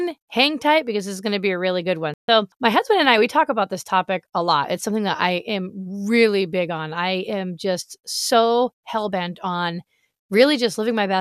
hang tight because this is going to be a really good one. So, my husband and I, we talk about this topic a lot. It's something that I am really big on. I am just so hellbent on really just living my